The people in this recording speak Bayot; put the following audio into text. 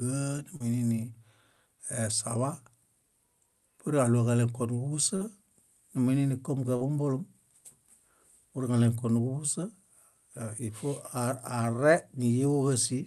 búġaar, numuinini esaḃa purġaɭo kálẽkõ nuġuhuśa, numiininikom káḃombolõ pur kálẽkõ nuġuhuśa, ifo are núyuġasii